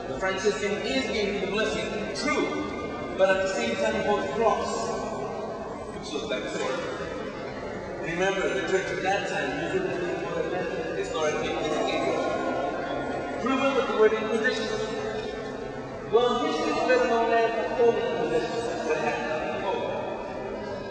the Franciscan is giving the blessing, true, but at the same time he holds a cross, which looks like a sword. Remember, the church of that time used it historically as a gateway. Proven with the word Inquisition. Well, history is better known as the Holy Inquisition. What happened? Oh,